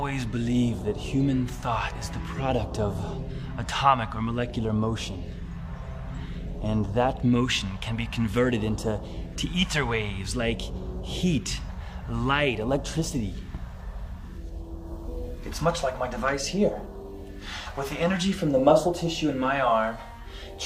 believed that human thought is the product of atomic or molecular motion. And that motion can be converted into to ether waves like heat, light, electricity. It's much like my device here. With the energy from the muscle tissue in my arm